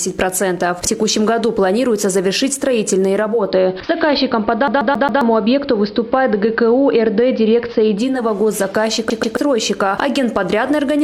70%. В текущем году планируется завершить строительные работы. Заказчиком по данному объекту выступает ГКУ РД Дирекция единого госзаказчика-застройщика, агент подрядной организации,